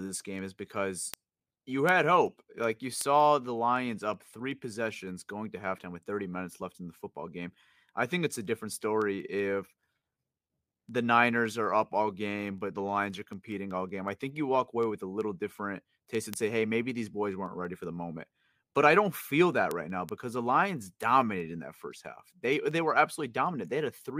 this game is because you had hope. Like you saw the Lions up three possessions going to halftime with 30 minutes left in the football game. I think it's a different story if the Niners are up all game, but the Lions are competing all game. I think you walk away with a little different taste and say, hey, maybe these boys weren't ready for the moment. But I don't feel that right now because the Lions dominated in that first half. They they were absolutely dominant. They had a three